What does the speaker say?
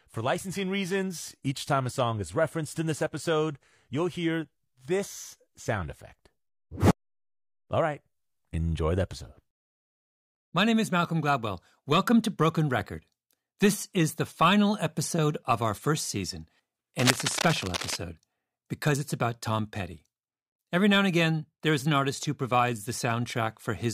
For licensing reasons, each time a song is referenced in this episode, you'll hear this sound effect. All right, enjoy the episode. My name is Malcolm Gladwell. Welcome to Broken Record. This is the final episode of our first season, and it's a special episode because it's about Tom Petty. Every now and again, there is an artist who provides the soundtrack for his